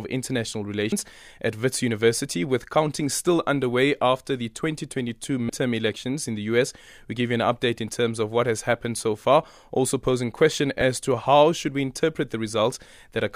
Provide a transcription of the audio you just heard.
International Relations at Wits University, with counting still underway after the 2022 midterm elections in the US. We give you an update in terms of what has happened so far, also posing question as to how should we interpret the results that are